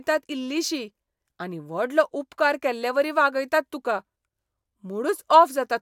दितात इल्लिशी, आनी व्हडलो उपकार केल्लेवरी वागयतात तुका. मूडच ऑफ जाता